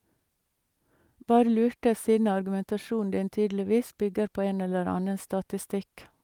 Bare lurte, siden argumentasjonen din tydeligis bygger på en eller annen statistikk.